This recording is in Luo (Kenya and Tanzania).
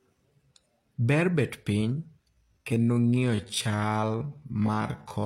"Ber bet piny kendo ng'iyo chal mar kor